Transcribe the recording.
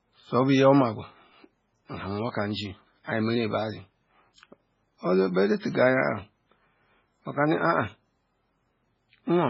zulam seh omagwu nwo kaji obele taga anya